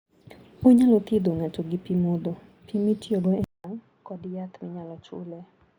Onyalo thiedho ng'ato gi pi modho, pi mitiyogo e wang ', kod yath minyalo chule.